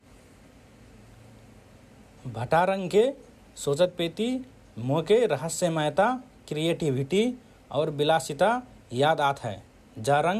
भटा रंगके सोचत पेति मोके रहस्यमयता, क्रियटिभिटी और विलासिता याद आत हए । जा रंग